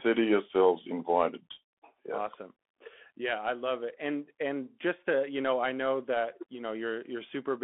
yeah. yourselves invited. Yeah. Awesome. Yeah, I love it. And and just to you know, I know that you know you're you're super